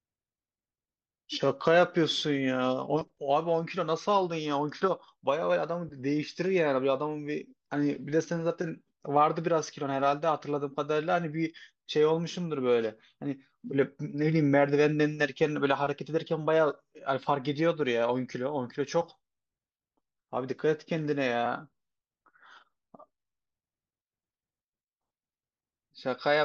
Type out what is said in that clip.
Şaka yapıyorsun ya. O, o abi 10 kilo nasıl aldın ya? 10 kilo bayağı bayağı adamı değiştirir yani. Bir adamın bir hani bir de senin zaten vardı biraz kilon herhalde hatırladığım kadarıyla hani bir şey olmuşumdur böyle. Hani böyle ne bileyim merdivenden inerken böyle hareket ederken bayağı yani fark ediyordur ya 10 kilo. 10 kilo çok. Abi dikkat et kendine ya. Şaka